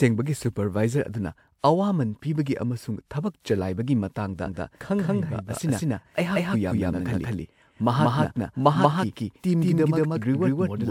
supervisor ꯑꯗꯨꯅ ꯑꯋꯥꯃꯟ ꯄꯤꯕꯒꯤ ꯑꯃꯁꯨꯡ ꯊꯕꯛ ꯆꯂꯥꯏꯕꯒꯤ ꯃꯇꯥꯡꯗ ꯈꯪ-ꯍꯩꯕ ꯑꯁꯤꯅ ꯑꯩꯍꯥꯛꯄꯨ ꯌꯥꯝꯅ ꯉꯛꯍꯜꯂꯤ ꯫ꯃꯍꯥꯛꯅ ꯃꯍꯥꯛꯀꯤ ꯇꯤꯝꯒꯤꯗꯃꯛ ꯔꯤꯋꯥꯔꯗ ꯃꯣꯗꯦꯜ